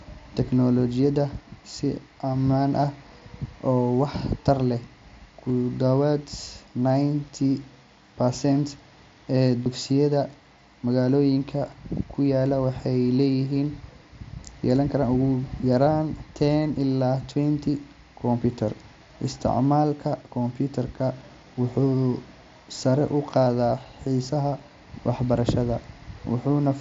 tiknoolajiyada si ammaan ah oo waxtar leh. Ku dhowaad ninety percent ee dugsiyada magaalooyinka ku yaalla waxay leeyihiin ugu yaraan ten ilaa twenty kumbuyuutar. Isticmaalka computers wuxuu sare u qaadaa xiisaha waxbarashada, wuxuuna.